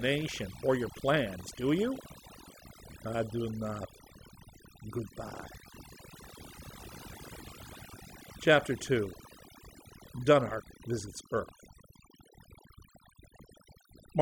destination or your plans, do you? I do not. Goodbye. Chapter 2 Dunark visits Earth.